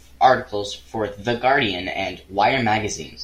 articles for "The Guardian" and "Wire Magazine".